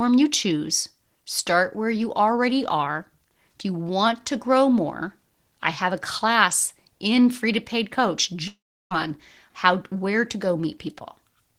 you choose, start where you already are. If you want to grow more, I have a class in Free to Paid Coach just on how where to go meet people.